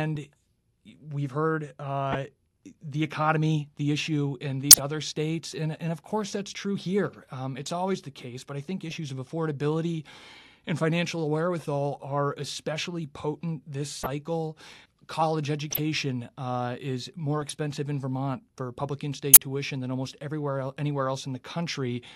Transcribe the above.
And we've heard uh, the economy, the issue in these other states. And, and of course, that's true here. Um, it's always the case, but I think issues of affordability and financial wherewithal are especially potent this cycle. College education uh, is more expensive in Vermont for public in state tuition than almost everywhere anywhere else in the country